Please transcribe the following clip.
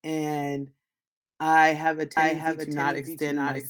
and I have a tendency to not extend myself